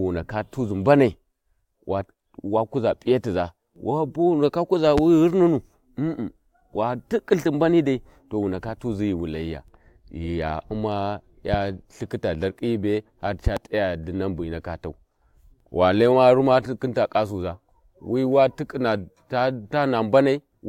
wu ndaka taʒi mbanai wa kuʒa p’iyatiʒa na wu ndaka kuʒa wi ghirnunu uuua wa tikhilhi mbani dai to wu ndaka tuʒa ghiwa layiga ghiya uma ya lthiki ta ltharkiyi be ha ca faya dinnan bu hi ndaka fau wa lai ma wa ruma khin ta ƙasuʒa wiwa fiƙina ta naa mbanai